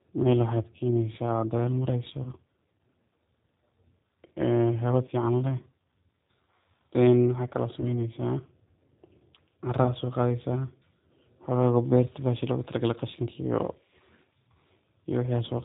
mel waxad keeneysa oo dabel mareyso, en hawa fican leh then waxa kale od sameeyneysa, cara aa soo qadeysa woxogaago meshi beerta meshi logu talagale qashinki iyo iyo wixi ad soo